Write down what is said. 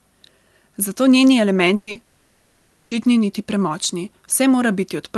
Zato njeni elementi očitni niti premočni, vse mora biti